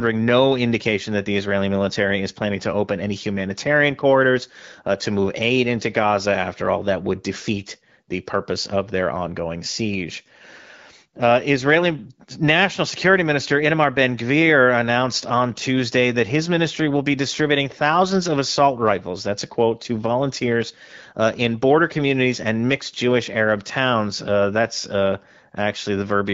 wondering, no indication that the Israeli military is planning to open any humanitarian corridors uh, to move aid into Gaza. After all, that would defeat the purpose of their ongoing siege. Uh, Israeli National Security Minister Itamar Ben Gvir announced on Tuesday that his ministry will be distributing thousands of assault rifles. That's a quote to volunteers uh, in border communities and mixed Jewish Arab towns. Uh, that's uh, actually the verbiage